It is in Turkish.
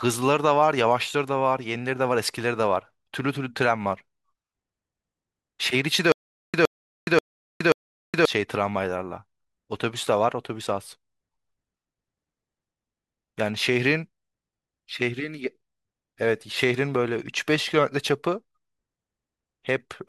hızlıları da var, yavaşları da var, yenileri de var, eskileri de var. Türlü türlü tren var. Şehir içi de şey tramvaylarla. Otobüs de var, otobüs az. Yani şehrin şehrin ye- evet şehrin böyle üç beş kilometre çapı hep